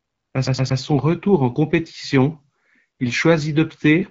À son retour en compétition, il choisit d'opter